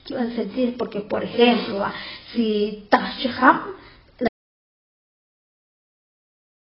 nkib'an sentir porke por ejemplo va si tah cha hab' la